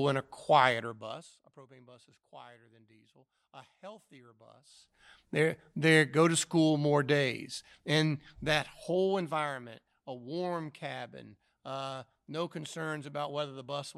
in a quieter bus, a propane bus is quieter than diesel, a healthier bus, they they go to school more days. And that whole environment, a warm cabin, uh, no concerns about whether the bus